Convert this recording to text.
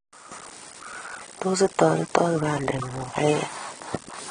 Tos itoretoo kibandingung kaikai?